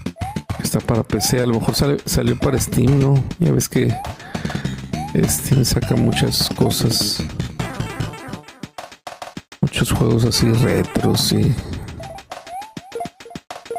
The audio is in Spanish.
Está para PC, a lo mejor salió para Steam, ¿no? Ya ves que eh, Steam saca muchas cosas. Muchos juegos así retros y...